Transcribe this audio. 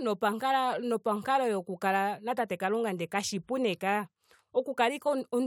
nopankala nopankalo yoku kala na tate kalunga ndele kashipu kaa nee. Oku kala ashike omuntu